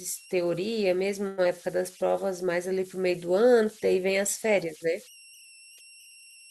teoria mesmo, época das provas mais ali pro meio do ano, que daí vem as férias, né?